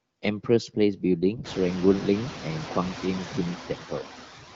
Empress Place Building Serangoon Link and Kwan Im Tng Temple